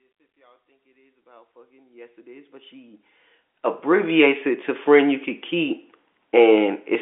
just if y'all think it is about fucking, yes it is, but she abbreviates it to friend you could keep, and it's